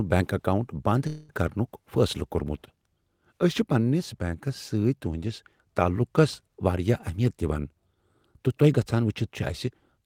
Account بنٛد کرنک فٲصلہٕ کوٚرمت۔ أسۍ چھ پننس بینکس سۭتۍ تہنٛدس تعلقس واریاہ اہمیت دوان، تہٕ تۄہہ گژھان وچھتھ چھ اسہ